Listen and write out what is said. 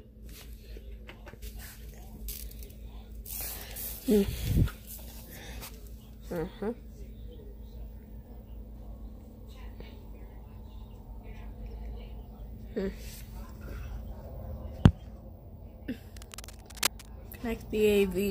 Mm. Uh huh. Hmm. Mm-hmm. Connect the